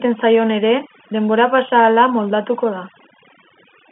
egiten zaion ere, denbora pasa ahala moldatuko da.